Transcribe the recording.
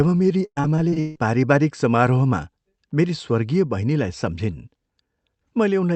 मेरी आमाले पारिवारिक समारोहमा मेरी स्वर्गीय बहिनीलाई सम्झिन्, मैले उनलाई